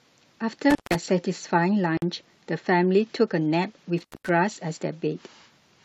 after satisfying lunch the family took a nap with grass as their bed